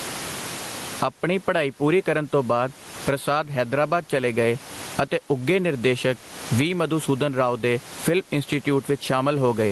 ਆਪਣੀ ਪੜ੍ਹਾਈ ਪੂਰੀ ਕਰਨ ਤੋਂ ਬਾਅਦ, ਪ੍ਰਸਾਦ ਹੈਦਰਾਬਾਦ ਚਲੇ ਗਏ ਅਤੇ ਉੱਘੇ ਨਿਰਦੇਸ਼ਕ ਵੀ. ਮਧੂਸੂਦਨ ਰਾਓ ਦੇ ਫਿਲਮ ਇੰਸਟੀਚਿਊਟ ਵਿੱਚ ਸ਼ਾਮਲ ਹੋ ਗਏ।